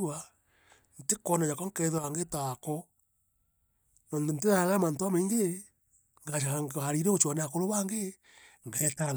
ntikwona ja ko nkeethira ngiita ako nontu ntiithaira ndina mantu jumaingi ngaacha ngari iria iuchuwa ni akuru bangi ngeeta